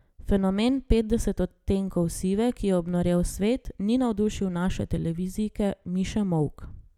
Fenomen Petdeset odtenkov sive, ki je obnorel svet, ni navdušil naše televizijke Miše Molk.